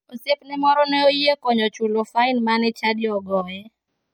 Osiepne moro ne oyie konye chulo fain mane chadi ogoye.